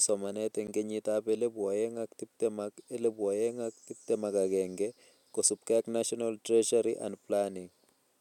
somanet eng kenyitab elebu oeng ak tiptem ak elebu oeng ak tiptem ak agenge kosubkei ak National Treasury and planning